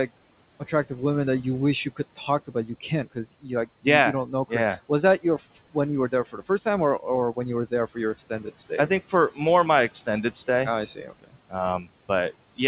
like attractive women that you wish you could talk to but you can't because you like yeah. you, you don't know Yeah. was that your f- when you were there for the first time or or when you were there for your extended stay i think for more my extended stay oh, i see okay um but